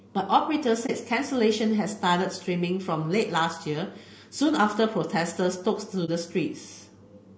but operators said cancellation had started streaming from late last year soon after protesters took to the streets